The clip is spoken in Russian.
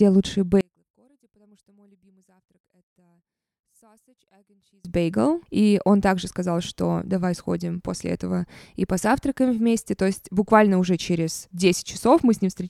лучшие бейглы в городе, потому что мой любимый завтрак — это sausage, egg and cheese bagel. И он также сказал, что давай сходим после этого и позавтракаем вместе. То есть буквально уже через 10 часов мы с ним